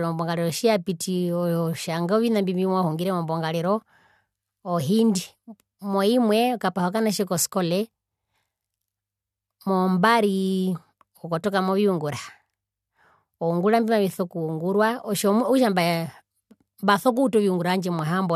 ombonagerero tjiyapiti otjanga ovina mbimwahungire mombongarero ohindi moimwe okapaha okanatje koskole, mombari okotoka moviungura oungura mbimaviso kungurwa mbaso kuuta oviungura vyandje